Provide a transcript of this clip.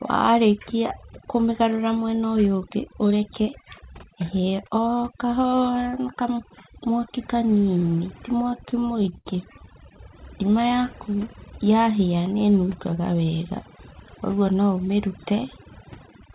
warĩkia kũmĩgarũra mwena ũyũ ũngĩ ũreke ĩhĩe okahora na kamwaki kanini , ti mwaki mũingĩ, ngima yaku yahĩa nĩ ĩnungaga wega , ũguo no ũmĩrute